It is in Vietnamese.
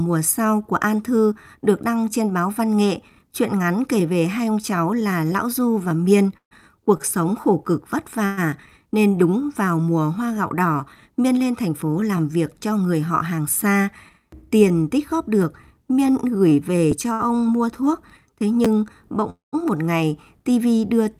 mùa sau của An Thư được đăng trên báo Văn nghệ. Truyện ngắn kể về hai ông cháu là Lão Du và Miên, cuộc sống khổ cực vất vả, nên đúng vào mùa hoa gạo đỏ, Miên lên thành phố làm việc cho người họ hàng xa. Tiền tích góp được, Miên gửi về cho ông mua thuốc, thế nhưng bỗng một ngày TV đưa